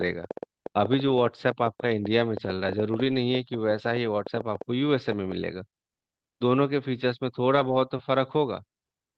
करेगा अभी जो व्हाट्सएप आपका इंडिया में चल रहा है जरूरी नहीं है कि वैसा ही व्हाट्सएप आपको यूएसए में मिलेगा दोनों के फीचर्स में थोड़ा बहुत तो फर्क होगा